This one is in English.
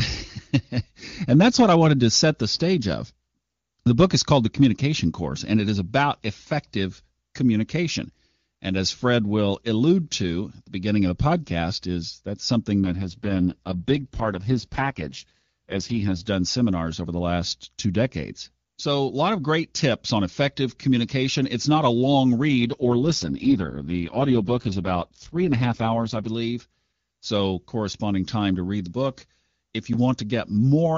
and that's what I wanted to set the stage of. The book is called The Communication Course, and it is about effective communication. And as Fred will allude to at the beginning of the podcast, is that's something that has been a big part of his package as he has done seminars over the last two decades. So, a lot of great tips on effective communication. It's not a long read or listen either. The audiobook is about three and a half hours, I believe. So, corresponding time to read the book. If you want to get more